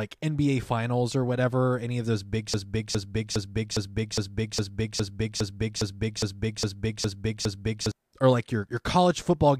like NBA finals or whatever, any of those big or like your your college football